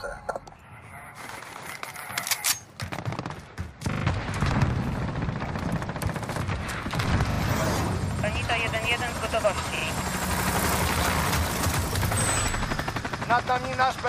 Anita 1-1 z gotowości. Nad nami nasz